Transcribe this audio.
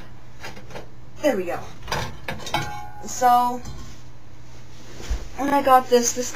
There we go. So, when I got this, this